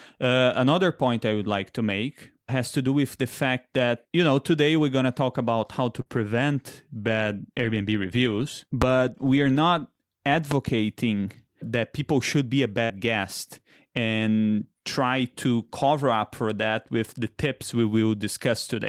Uh, another point I would like to make has to do with the fact that, you know, today we're going to talk about how to prevent bad Airbnb reviews, but we are not advocating that people should be a bad guest and try to cover up for that with the tips we will discuss today.